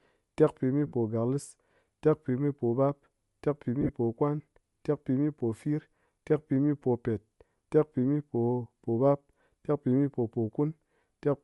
tekpimi po gaklis, tekpimi po bap. tekpimi po kwan, tekpimi po fir, tekpimi po pet, tekpimi po pimi, tekpimi po pobap, tekpimi po pokun,